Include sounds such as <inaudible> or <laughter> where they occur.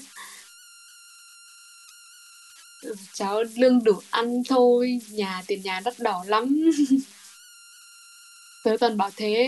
cháu lương đủ ăn thôi nhà tiền nhà đắt đỏ lắm <laughs> Tớ toàn bảo thế